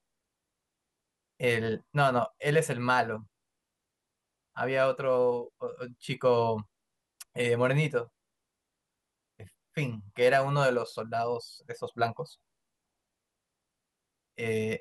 El, no, no, él es el malo. Había otro o- o chico eh, morenito, eh, Finn, que era uno de los soldados esos blancos. Eh,